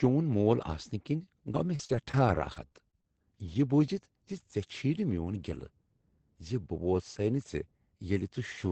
چون مول آسنہٕ کِنۍ گوٚو مےٚ سٹھاہ راحت یہ بوزتھ زِ ژےٚ چھُے نہٕ میٛون گلہٕ زِ بہٕ ووت سے نہٕ ژےٚ ییٚلہ ژٕ شُر